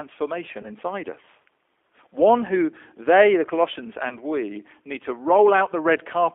transformation inside us. One who they, the Colossians, and we need to roll out the red carpet